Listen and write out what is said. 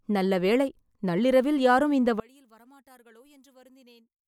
நல்லவேளை.. நள்ளிரவில் யாரும் இந்த வழியில் வரமாட்டார்களோ என்று வருந்தினேன்